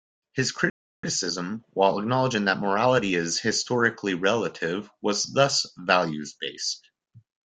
His criticism, while acknowledging that morality is historically relative, was thus values-based.